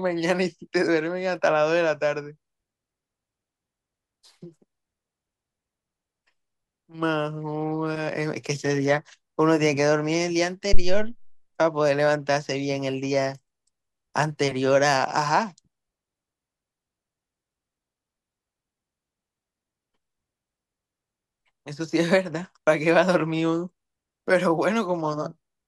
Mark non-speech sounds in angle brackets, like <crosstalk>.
mañana y te duermes hasta las 2 de la tarde. Más, joda, es que ese día uno tiene que dormir el día anterior para poder levantarse bien el día anterior a, ajá, eso sí es verdad, <laughs> ¿para qué va a dormir uno? Pero bueno, como no,